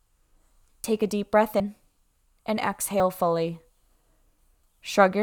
Take a deep breath in and exhale fully. Shrug your